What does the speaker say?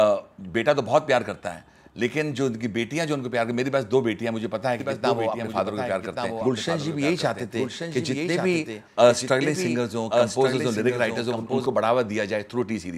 बेटा तो बहुत प्यार करता है लेकिन जो उनकी बेटियां जो उनको प्यार कर मेरे पास दो बेटियां मुझे पता है कि कितना वो अपने फादर को प्यार करते हैं गुलशन जी भी यही चाहते थे कि जितने भी स्ट्रगलिंग सिंगर्स हों कंपोजर्स हों लिरिक राइटर्स हों उनको बढ़ावा दिया जाए थ्रू टी सीरीज़